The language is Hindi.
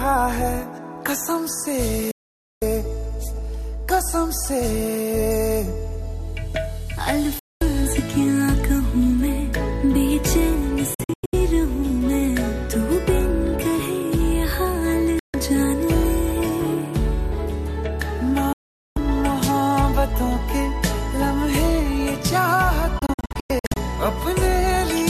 है कसम से कसम से अल्फाज क्या कहूँ मैं बेचैन सी रहूँ मैं तू बिन कहे हाल जाने मौसम मोहब्बतों के लम्हे ये चाहतों के अपने